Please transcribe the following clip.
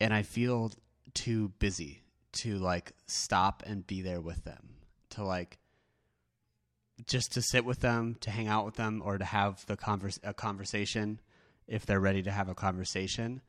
and I feel too busy to like stop and be there with them, to like just to sit with them, to hang out with them, or to have the converse a conversation if they're ready to have a conversation,